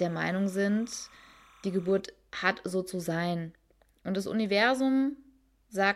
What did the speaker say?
Meinung sind, die Geburt hat so zu sein. Und das Universum sagt